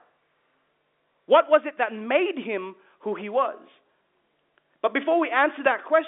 What was it that made him who he was? But before we answer that question,